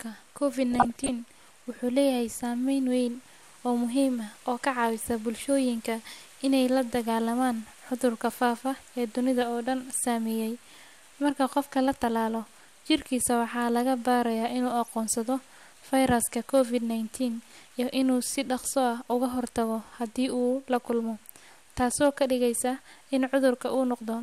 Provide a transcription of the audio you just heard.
COVID-19 wuxuu leeyahay saameyn weyn oo muhiim ah oo ka caawisa bulshooyinka inay la dagaallamaan cudurka faafa ee dunida oo dhan saameeyay. Marka qofka la tallaalo, jirkiisa waxaa la barayaa inuu aqoonsado fayraska COVID-19 iyo inuu si dhaqso ah uga hortago haddii uu la kulmo, taasoo ka dhigaysa in cudurka uu noqdo